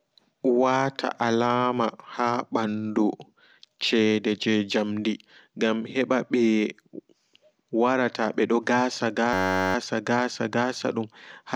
alama ha ɓandu cede jei jamdi gam heɓa ɓe warata ɓedo gasa gasa gasa gasa dum